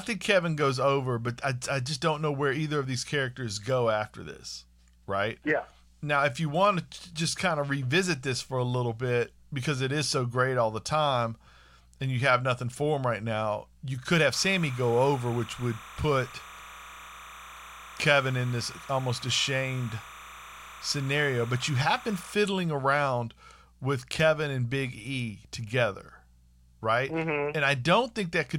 think Kevin goes over, but I, I just don't know where either of these characters go after this, right? Yeah. Now, if you want to just kind of revisit this for a little bit because it is so great all the time, and you have nothing for him right now, you could have Sami go over, which would put Kevin in this almost ashamed scenario, but you have been fiddling around with Kevin and Big E together, right? Mm-hmm. And I don't think that could